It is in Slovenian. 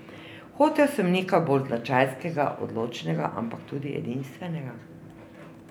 Hotel sem nekaj bolj značajskega, odločnega, ampak tudi edinstvenega.